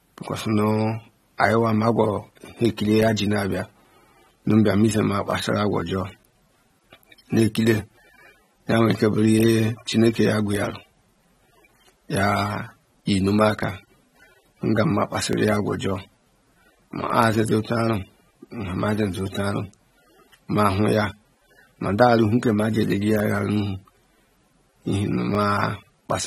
Ruujewe ale ehi mi amagwo hie ekele jiabun ihie nye abiamezie akpaziru agwa obi ajihea ma nha ellale ji na bia nu iblameze mukpazi agwa ofo ekili yan werakr buru nye chueke ya gweyeru ya yinum meka ngem ma kpasiri ya agwa oto mopu ah azi otuara ma nha mwzeru otu era ma whuya ma nda ruhu ke miji leraeyi hu ruha ihiem ma kpasilam